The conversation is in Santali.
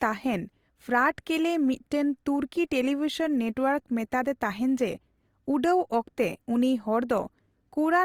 ᱛᱟᱦᱮᱱ ᱯᱷᱨᱟᱴ ᱠᱮᱞᱮ ᱢᱤᱫᱴᱮᱱ ᱛᱩᱨᱠᱤ ᱴᱮᱞᱤᱵᱷᱤᱥᱚᱱ ᱱᱮᱴᱼᱳᱣᱟᱨᱠᱮ ᱢᱮᱛᱟᱫᱮ ᱛᱟᱦᱮᱱ ᱡᱮ, ᱩᱰᱟᱹᱣ ᱚᱠᱛᱮ ᱩᱱᱤ ᱦᱚᱲ ᱫᱚ ᱠᱳᱨᱟᱱ